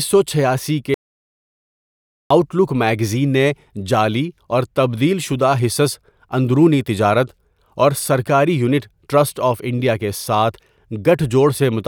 سو چھیاسی کے آؤٹ لک میگزین نے جعلی اور تبدیل شدہ حصص، اندرونی تجارت، اور سرکاری یونٹ ٹرسٹ آف انڈیا کے ساتھ گٹھ جوڑ سے